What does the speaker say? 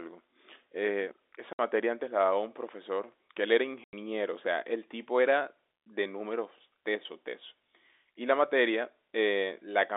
algo. Eh, esa materia antes la daba un profesor, que él era ingeniero, o sea, el tipo era de números teso, teso. Y la materia eh, la